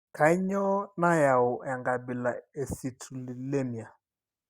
Kainyio nayau enkabila e I eCitrullinemia?